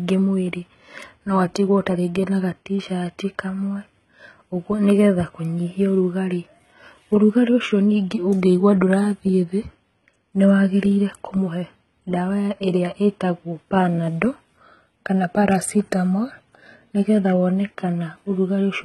nyingĩ mũĩrĩ no atigwo ta rĩngĩ na gaticati kamwe ũguo, nĩgetha kũnyihia ũrugarĩ. Ũrugarĩ ũcio ningĩ ũngĩigũa ndũrathĩe thĩĩ nĩwagĩrĩirwo kũmũhe ndawa ĩrĩa ĩtagwo panadol kana paracetamol nĩgetha wone kana ũrugarĩ ũcio